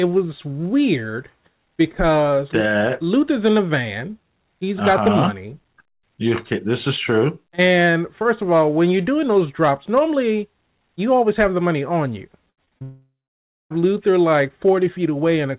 it was weird because that. luther's in the van He's got uh-huh. the money. You this is true. And first of all, when you're doing those drops, normally you always have the money on you. Luther like 40 feet away in a